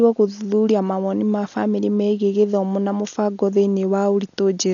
kwĩrutanĩria gũthuthuria mawoni ma famĩlĩ megiĩ gĩthomo na mũbango thĩinĩ wa ũritũ njĩra.